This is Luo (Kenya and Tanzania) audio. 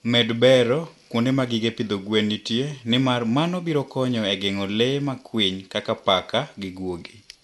Med bero kuonde ma gige pidho gwen nitie, nimar mano biro konyo e geng'o le ma kwiny kaka paka gi guogi.